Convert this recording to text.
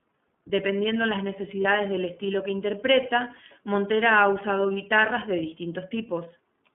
Dependiendo las necesidades del estilo que interpreta, Montera ha usado guitarras de distintos tipos.